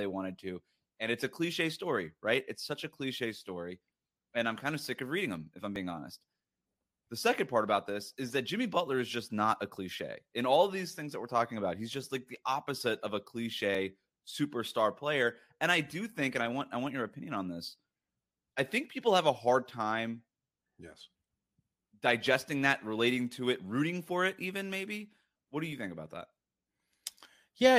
wanted to. And it's a cliche story, right? It's such a cliche story. And I'm kind of sick of reading them, if I'm being honest. The second part about this is that Jimmy Butler is just not a cliche. In all these things that we're talking about, he's just like the opposite of a cliche superstar player. And I do think, and I want I want your opinion on this. I think people have a hard time yes digesting that, relating to it, rooting for it, even maybe. What do you think about that? Yeah, I